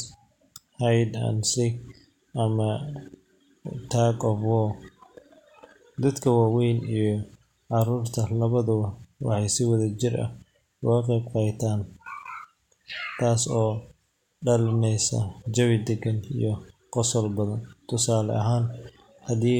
hide and seek, ama tug of war. Dadka waaweyn iyo carruurta labaduba waxay si wadajir ah uga qayb qaadan karaan, taas oo dhalinaysa jawi degan iyo qosol badan. Tusaale ahaan, haddii